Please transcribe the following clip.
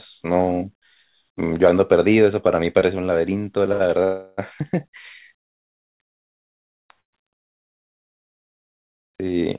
no, Mm, yo ando perdido, eso para mí parece un laberinto, la verdad. Sí,